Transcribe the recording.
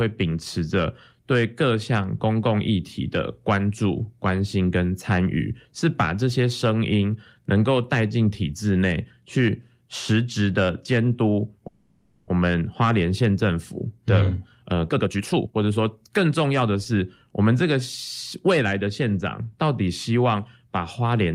秉持着对各项公共议题的关注、关心跟参与，是把这些声音能够带进体制内去。实质的监督我们花莲县政府的呃各个局处，或者说更重要的是，我们这个未来的县长到底希望把花莲